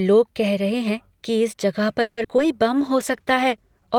लोग कह रहे हैं कि इस जगह पर कोई बम हो सकता है,